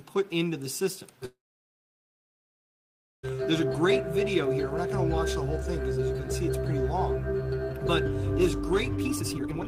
put into the system. There's a great video here. We're not going to watch the whole thing because, as you can see, it's pretty long. But there's great pieces here, and what